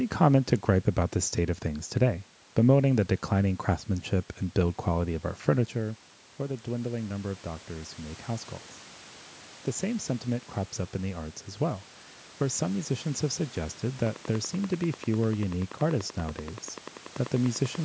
common to gripe about the state of things today, bemoaning the declining craftsmanship and build quality of our furniture, or the dwindling number of doctors who make house calls. The same sentiment crops up in the arts as well, where some musicians have suggested that there seem to be fewer unique artists nowadays, that the musicians